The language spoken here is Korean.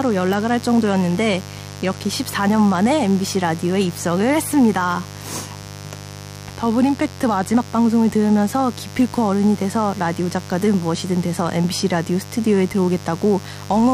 따로 연락을 할 정도였는데 이렇게 14년 만에 MBC 라디오에 입성을 했습니다. 더블 임팩트 마지막 방송을 들으면서 기필코 어른이 돼서 라디오 작가든 무엇이든 돼서 MBC 라디오 스튜디오에 들어오겠다고 엉엉